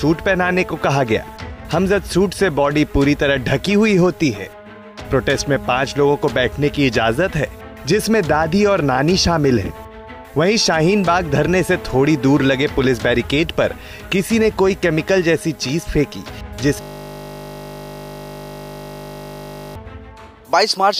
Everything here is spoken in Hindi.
सूट पहनाने को कहा गया हमजद सूट से बॉडी पूरी तरह ढकी हुई होती है प्रोटेस्ट में पांच लोगों को बैठने की इजाजत है जिसमें दादी और नानी शामिल हैं। वहीं शाहीन बाग धरने से थोड़ी दूर लगे पुलिस बैरिकेड पर किसी ने कोई केमिकल जैसी चीज फेंकी जिसमें 22 मार्च